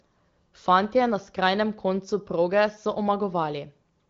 Fantje na skrajnem koncu proge so omagovali.